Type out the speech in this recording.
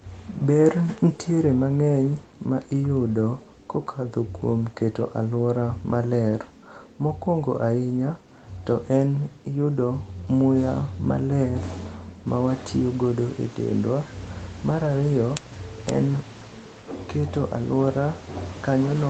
Ber ntiere mang'eny ma iyudo kokadho kuom keto alwora maler. Mokwongo ahinya to en yudo muya maler mawatiyogodo e dendwa. Mar ariyo, en keto alwora kanyono